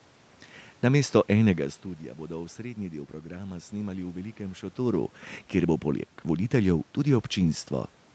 Namesto enega studia bodo osrednji del programa snemali v velikem šotoru, kjer bo poleg voditeljev tudi občinstvo.